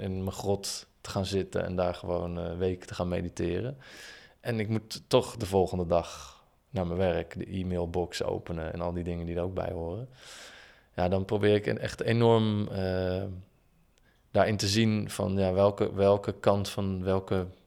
in mijn grot te gaan zitten en daar gewoon uh, weken te gaan mediteren. En ik moet toch de volgende dag naar mijn werk, de e-mailbox openen en al die dingen die er ook bij horen ja, dan probeer ik echt enorm eh, daarin te zien van ja, welke, welke kant van welke,